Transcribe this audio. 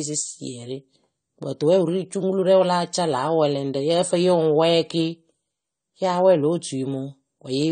sɩsiɛrɩ kpǝǝtʊwɛɛwǝ wɨ ri rɨ cuŋkuluwǝ rɛ wɨ láa ca lǎ wɛlɛŋrǝ yǝ́ǝ fɨ yɨ ŋ wɛɛ ke yáa wɛɛ ló̌ otui mɨ wǝ wǝ́ yée